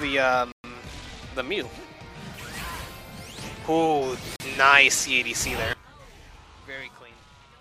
the, um, the Mew. Ooh, nice EADC there. Very clean.